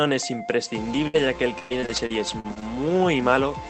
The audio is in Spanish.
es imprescindible, ya que el que viene de serie es muy malo.